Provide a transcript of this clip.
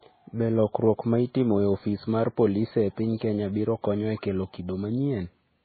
Be lokruok ma itimo e ofis mar polisi e piny Kenya biro konyo e kelo kido manyien?